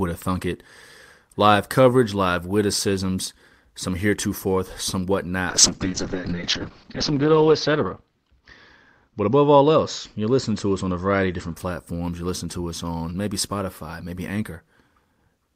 would have thunk it? Live coverage, live witticisms, some heretofore, some whatnot, some things of that nature, and some good old etc. But above all else, you're listening to us on a variety of different platforms. You listen to us on maybe Spotify, maybe Anchor,